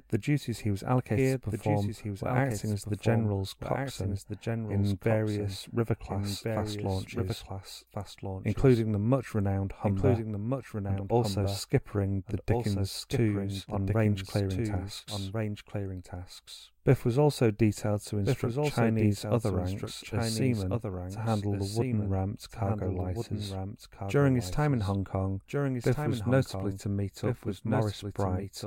Here, the duties he was allocated to perform were acting as the general's coxswain in various river class fast launches including the much renowned Humber, and also skippering the Dickens twos on range clearing tasks. Biff was also detailed to instruct Chinese other ranks as seamen to handle the wooden ramped cargo lighters. During his time in Hong Kong, Biff was notably to meet